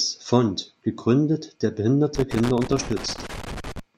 Fond" gegründet, der behinderte Kinder unterstützt.